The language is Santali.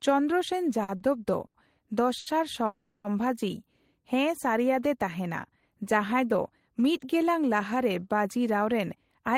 ᱪᱚᱱᱫᱨᱚᱥᱮᱱ ᱡᱟᱫᱚᱵ ᱫᱚ ᱫᱚᱥᱟᱨ ᱥᱚᱢᱣᱟᱡᱤᱭ ᱦᱸᱮ ᱥᱟᱹᱨᱤᱭᱟᱫᱮ ᱛᱟᱦᱮᱱᱟ, ᱡᱟᱦᱟᱭ ᱫᱳ ᱢᱤᱛ ᱜᱮᱞᱟᱝ ᱞᱟᱦᱟᱨᱮ ᱵᱟᱡᱤᱨᱟᱣᱨᱮᱱ ᱟᱪ